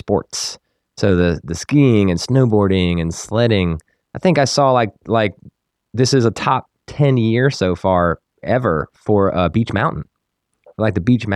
sports, so the the skiing and snowboarding and sledding. I think I saw like like this is a top 10 year so far ever for uh, Beech Mountain, like the Beech